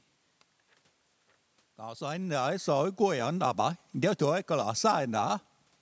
I